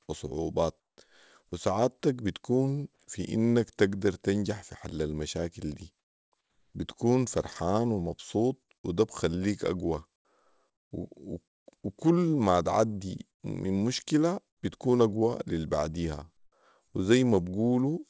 وصعوبات وسعادتك بتكون في انك تقدر تنجح في حل المشاكل دي بتكون فرحان ومبسوط وده بيخليك اقوي وكل ما تعدي من مشكله بتكون اقوي للبعديها وذي ما بيقولو